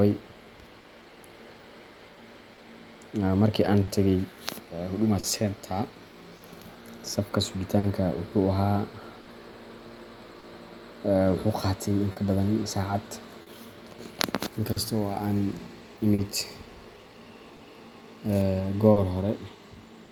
Markii aan tagay Huduma Centre, safka sugitaanku wuxuu qaatay in ka badan saacad , inkasta oo aan imid goor